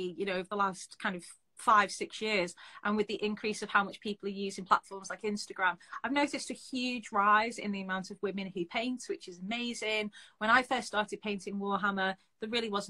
you know, over the last kind of five, six years. And with the increase of how much people are using platforms like Instagram, I've noticed a huge rise in the amount of women who paint, which is amazing. When I first started painting Warhammer, there really wasn't